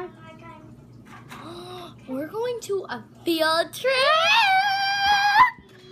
We're going to a field trip.